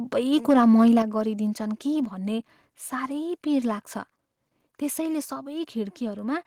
सबै कुरा मैला गरिदिन्छन् कि भन्ने साह्रै पिर लाग्छ। त्यसैले सबै खिड्कीहरूमा